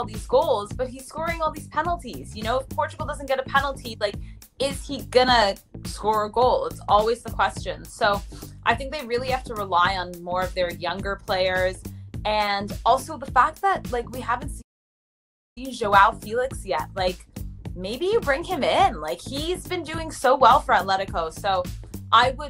these goals, but he's scoring all these penalties. You know, if Portugal doesn't get a penalty, like, is he gonna score a goal? It's always the question. So I think they really have to rely on more of their younger players. And also the fact that like we haven't seen Joao Felix yet. Like maybe you bring him in. Like he's been doing so well for Atletico. So I would